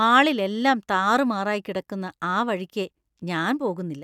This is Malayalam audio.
മാളിൽ എല്ലാം താറുമാറായി കിടക്കുന്ന ആ വഴിക്കേ ഞാൻ പോകുന്നില്ല.